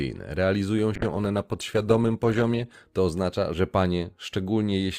Realizują się one na podświadomym poziomie, to oznacza, że panie, szczególnie jeśli